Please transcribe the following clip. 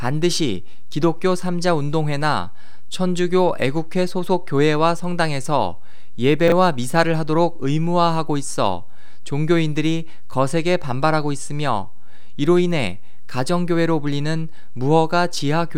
반드시 기독교 3자 운동회나 천주교 애국회 소속 교회와 성당에서 예배와 미사를 하도록 의무화하고 있어 종교인들이 거세게 반발하고 있으며 이로 인해 가정교회로 불리는 무허가 지하교회나